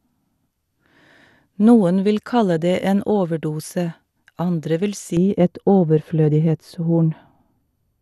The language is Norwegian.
Noen vil kalle det en overdose, andre vil si et overflødighetshorn.